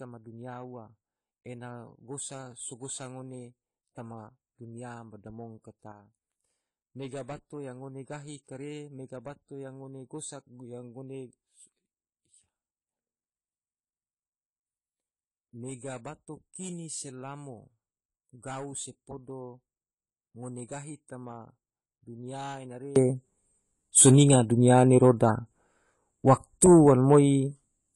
toma dunia ua, ena gosa so gosa ngone tama dunia ma damong ka ta, mega bato yang ngone gahi kare, mega bato yang ngone gosa mega bato kini se lamo, gau se podo, ngone gahi tama dunia ena re, soninga dunia ne roda, waktu almoi